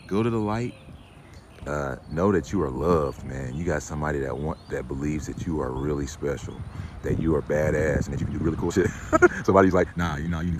go to the light, uh, know that you are loved, man. You got somebody that want that believes that you are really special, that you are badass, and that you can do really cool shit. Somebody's like, nah, you nah, you need to